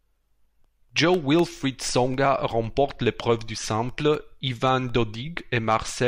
Jo-Wilfried Tsonga remporte l'épreuve du simple, Ivan Dodig et Marcel